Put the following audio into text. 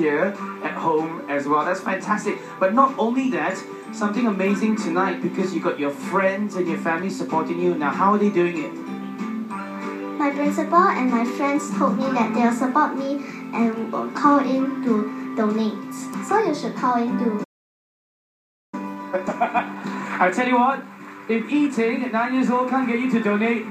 here at home as well. That's fantastic. But not only that, something amazing tonight because you got your friends and your family supporting you. Now, how are they doing it? My principal and my friends told me that they'll support me and will call in to donate. So you should call in too. i tell you what, if Yi Ting at nine years old can't get you to donate,